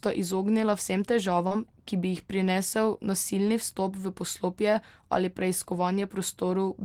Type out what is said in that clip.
izognila vsem težavam, ki bi jih prinesel nasilni vstop v poslopje ali preiskovanje prostorov